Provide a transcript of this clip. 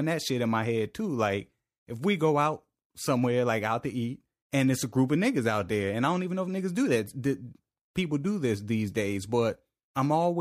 that shit in my head too. Like if we go out somewhere, like out to eat, and it's a group of niggas out there, and I don't even know if niggas do that. People do this these days, but I'm always